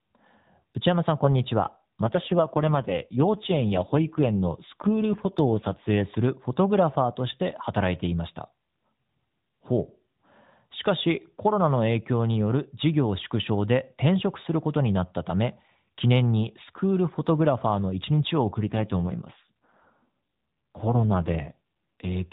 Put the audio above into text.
内山さんこんにちは。私はこれまで幼稚園や保育園のスクールフォトを撮影するフォトグラファーとして働いていました。ほう。しかし、コロナの影響による事業縮小で転職することになったため、記念にスクールフォトグラファーの一日を送りたいと思います。コロナで影